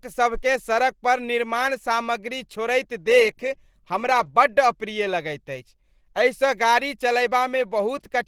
लोकसभकेँ सड़क पर निर्माण सामग्री छोड़ैत देखि हमरा बड्ड अप्रिय लगैत अछि, एहिसँ गाड़ी चलयबामे बहुत